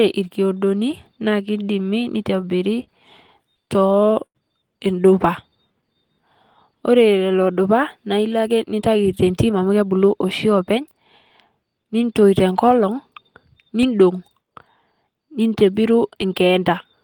irkiodoni naa kidimi nitobiri too indupa ore lelo dupa naa ilo ake nintai tentim amu kebulu oshi oopeny nintoi tenkolong nindong nintibiru inkeenta